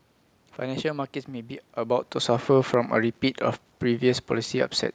financial markets may be about to suffer from A repeat of previous policy upsets